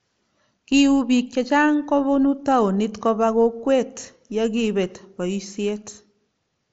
kiuu biik che chang' kobunu townit koba kokwet ya kiibet boisiet